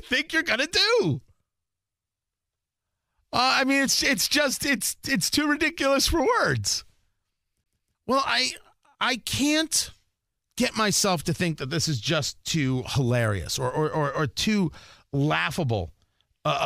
think you're gonna do? Uh, I mean, it's it's just it's it's too ridiculous for words. Well, I I can't get myself to think that this is just too hilarious or or or, or too laughable uh,